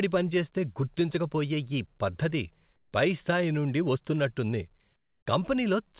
పనిచేస్తే గుర్తించక పోయే ఈ పద్ధతి పై స్థాయి నుండి వస్తున్నట్టుంది, కంపెనీలో